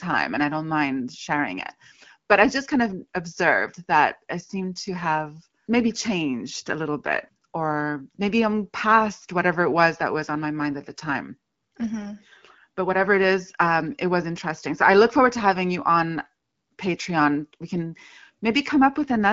time, and I don't mind sharing it but I just kind of observed that I seem to have maybe changed a little bit, or maybe I'm past whatever it was that was on my mind at the time. Mm-hmm. But whatever it is, um, it was interesting. So I look forward to having you on Patreon. We can maybe come up with